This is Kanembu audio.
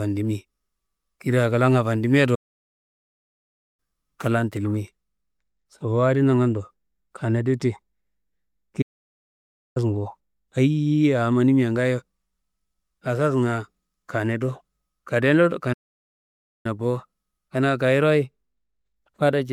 fandimi, kida klanga fandimia do klanga tilimi. Sobowo adi nangando kanadi ti asasngu, ayiye awo manimia ngayo asasnga kanedu, kanedu bo, kanaa kayiroyi fada